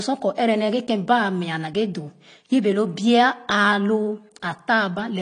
su kɔ ɛrɛ naghe kii ba meah naghe doo yebe lo biɛ aa loo a taaba lɛɛ